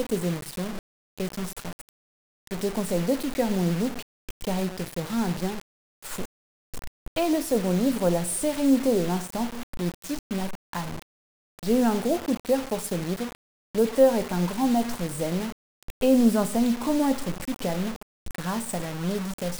tes émotions et ton stress. Je te conseille de tout cœur mon e-book car il te fera un bien fou. Et le second livre, La sérénité de l'instant, de Thich Nhat Hanh. J'ai eu un gros coup de cœur pour ce livre. L'auteur est un grand maître zen et nous enseigne comment être plus calme grâce à la méditation.